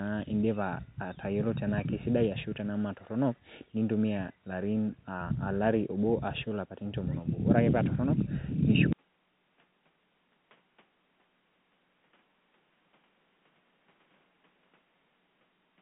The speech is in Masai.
na idipa atayiolo tenaa kesidae tenaa metorrono, nitumia olari obo ashu ilapaitin tomon obo. Ore ake pa torrono, nishuk.